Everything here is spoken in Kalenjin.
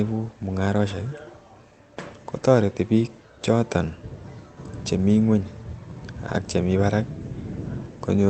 neibu mungaroshek kotoreti chito chemii ngweny ak chemii barak konyor